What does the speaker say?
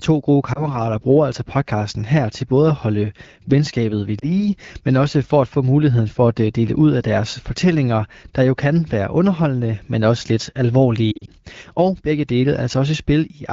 to gode kammerater bruger altså podcasten her til både at holde venskabet ved lige, men også for at få muligheden for at øh, dele ud af deres fortællinger, der jo kan være underholdende, men også lidt alvorlige. Og begge dele er altså også i spil i